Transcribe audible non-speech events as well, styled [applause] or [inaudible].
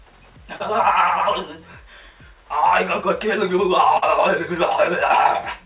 [laughs]